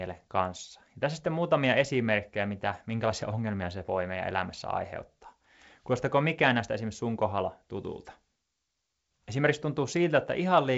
mielen kanssa. Tässä sitten muutamia esimerkkejä, mitä, minkälaisia ongelmia se voi meidän elämässä aiheuttaa. Kuulostako mikään näistä esimerkiksi sun kohdalla tutulta? Esimerkiksi tuntuu siltä, että ihan